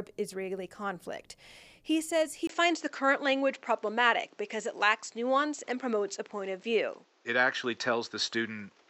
Israeli conflict. He says he finds the current language problematic because it lacks nuance and promotes a point of view. It actually tells the student